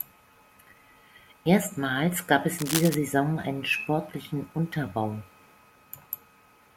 Erstmals gab es in dieser Saison einen sportlichen Unterbau.